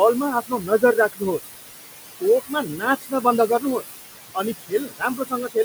बलमा आफ्नो नजर राख्नुहोस्! कोर्टमा नाच्न बन्द गर्नुहोस् अनि खेल राम्रोसँग